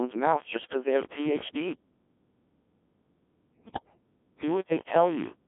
mouth just because they have a PhD. Do what they tell you